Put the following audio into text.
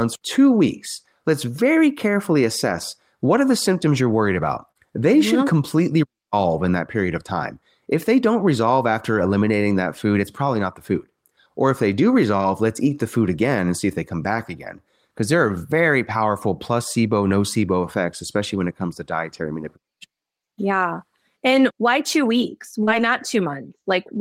months, two weeks let's very carefully assess what are the symptoms you're worried about. They should yeah. Mm-hmm. completely resolve in that period of time. If they don't resolve after eliminating that food, it's probably not the food. Or if they do resolve, let's eat the food again and see if they come back again. Because there are very powerful placebo, nocebo effects, especially when it comes to dietary manipulation. Yeah. And why two weeks? Why not two months? Like,